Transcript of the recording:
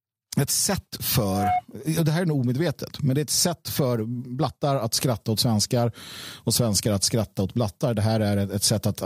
ett sätt för, det här är nog omedvetet, men det är ett sätt för blattar att skratta åt svenskar och svenskar att skratta åt blattar. Det här är ett, ett sätt att,